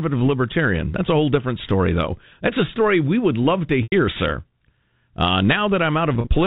libertarian. That's a whole different story, though. That's a story we would love to hear, sir. Uh, now that I'm out of a